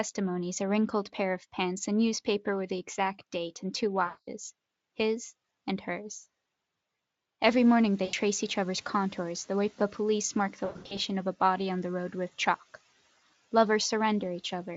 testimonies, a wrinkled pair of pants, a newspaper with the exact date, and two watches his and hers. Every morning they trace each other's contours, the way the police mark the location of a body on the road with chalk. Lovers surrender each other,